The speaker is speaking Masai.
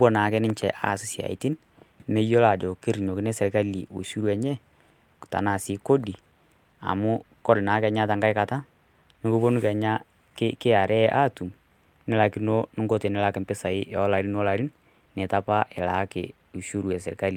naa ninche aas esiaitin meyiolo aajo kerinyokini serkali inkishu enye tana sii kodi, amu koree naa ninye tenkai kata nekipuonu kenya KRA aatum, nilaikino eninko pee ilak impisai o ilarin o ilarin, neitu opa ilaaki serkali